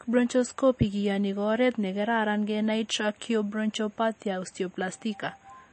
bronchoscopy kiyooni kooret ne keraran kenay tracheobronchopathia osteoplastica